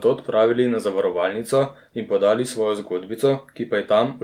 nato odpravili na zavarovalnico in podali svojo zgodbico, ki pa ji tam